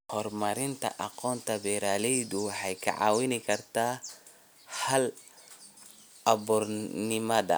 Horumarinta aqoonta beeralayda waxay kaa caawin kartaa hal-abuurnimada.